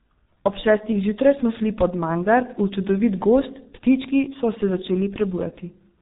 Ob šestih zjutraj smo šli pod Mangart, v čudovit gozd, ptički so se začeli prebujati.